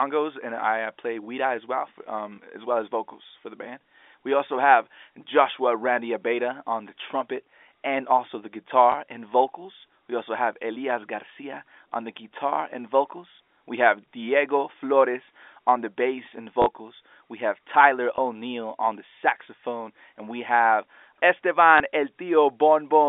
bongos and I play wida as well, for, um, as well as vocals for the band. We also have Joshua Randy Abeda on the trumpet and also the guitar and vocals. We also have Elias Garcia on the guitar and vocals. We have Diego Flores on the bass and vocals. We have Tyler O'Neill on the saxophone. And we have Esteban El Tio Bonbon, bon,